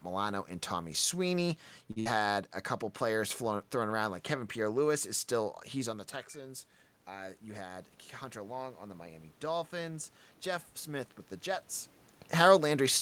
Milano and Tommy Sweeney. You had a couple players flown, thrown around like Kevin Pierre-Louis is still he's on the Texans. Uh, you had Hunter Long on the Miami Dolphins. Jeff Smith with the Jets. Harold Landry